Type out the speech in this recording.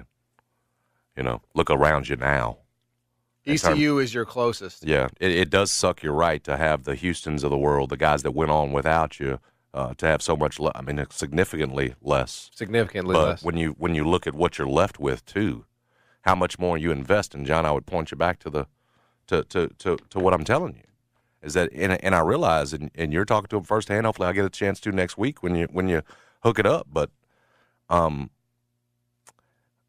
You know, look around you now. ECU term, is your closest. Yeah, it, it, does suck. You're right to have the Houston's of the world, the guys that went on without you, uh, to have so much. Le- I mean, significantly less. Significantly but less. When you when you look at what you're left with too, how much more you invest in John, I would point you back to the to to to, to what I'm telling you is that and, and I realize and, and you're talking to them firsthand. Hopefully, I get a chance to next week when you when you hook it up. But um,